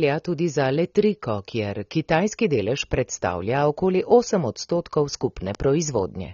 tudi za Letriko, kjer kitajski delež predstavlja okoli osem odstotkov skupne proizvodnje.